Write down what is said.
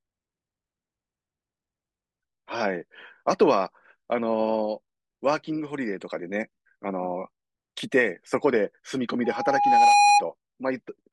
はい。あとは、あのーワーキングホリデーとかでね、あのー来て、そこで住み込みで働きながらって人。まあ、いっと